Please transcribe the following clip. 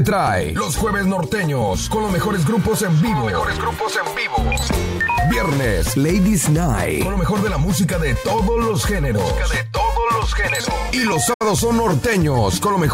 trae los jueves norteños con los mejores grupos en vivo. mejores grupos en vivo. Viernes Ladies Night con lo mejor de la música de todos los géneros. de todos los géneros. Y los sábados son norteños con lo mejor